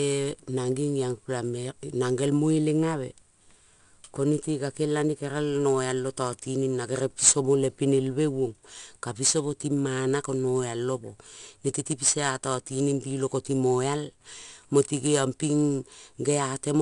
nang nging young pela man nang ngel mudeng ngave, ko nete kakelane gerel no-eal o to tining na gerel piso vmo le penelve uong. ka piso vmo ting vmana ko no-eal o vmo. nete ti pisa totining vuloko ti mo-eal mo ti geiong pirig ngea